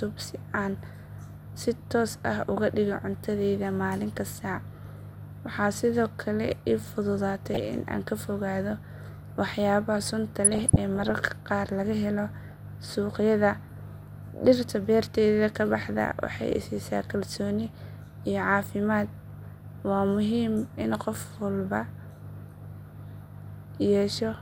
oo aan si toos ah uga dhigo cuntadayda maalin kasta. Waxaa sidoo kale ii fududaatay in aan ka fogaado waxyaabaha sunta leh ee mararka qaar laga helo suuqyada. Dhirta beertayda ka baxda waxay i siisaa kalsooni iyo caafimaad. Waa muhiim in qof walba yeesho